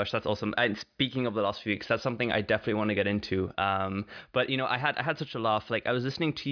gosh, that's awesome! And speaking of the last few weeks, that's something I definitely want to get into. Um, but you know, I had I had such a laugh. Like I was listening to